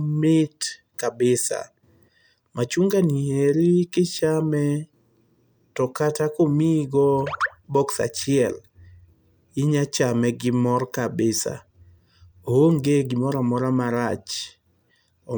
mamit kabisa. Machunga ni eri kichame to kata komiyigo box achiel, inya chame gi mor kabisa. Oonge gimoro amora marach.